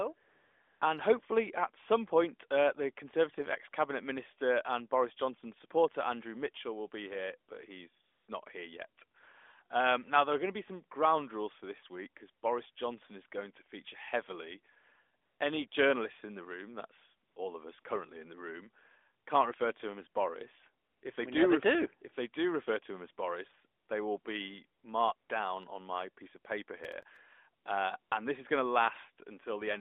And hopefully, at some point, uh, the Conservative ex cabinet minister and Boris Johnson supporter Andrew Mitchell will be here, but he's not here yet. Um, now, there are going to be some ground rules for this week because Boris Johnson is going to feature heavily. Any journalists in the room, that's all of us currently in the room, can't refer to him as Boris. If they we do, re- do, if they do refer to him as Boris, they will be marked down on my piece of paper here, uh, and this is going to last until the end